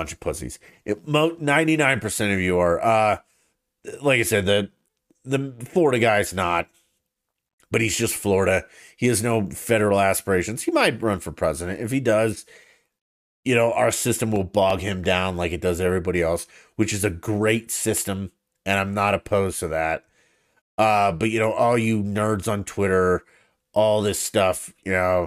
bunch of pussies. Ninety nine percent of you are. Uh, like I said, the the Florida guy's not, but he's just Florida. He has no federal aspirations. He might run for president. If he does, you know, our system will bog him down like it does everybody else, which is a great system, and I'm not opposed to that. Uh, but you know, all you nerds on Twitter, all this stuff, you know,